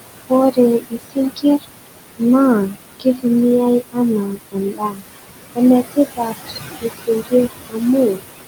Ore isinkirr naa kitumiae enaa endaa enetipat isinkirr amu